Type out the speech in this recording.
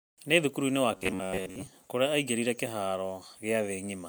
Ni thukuruinĩ wa Kimareri kũrĩa aingĩrĩire kiharo gĩa thĩĩ ngima.